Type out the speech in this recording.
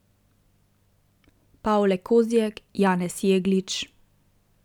Pavle Kozjek, Janez Jeglič ...